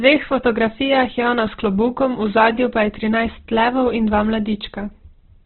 dveh fotografijah je ona s klobukom, v ozadju pa je trinajst levov in dva mladička.